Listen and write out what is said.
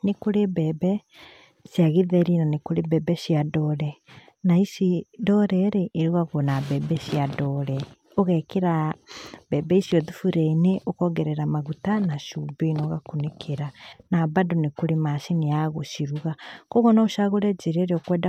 Nĩkũrĩ mbembe, cia gĩtheri na nĩ kũrĩ mbembe cia ndore. Na ici ndore-rĩ, ĩrugagũo na mbembe cia ndore. Ũgekĩra mbembe icio thaburia-inĩ, ũkongerera maguta na cumbĩ, na ũgakunĩkĩra. Na bado nĩkũrĩ macini ya gũciruga. Kuoguo no ũcagũre njĩra ĩrĩa ũkwenda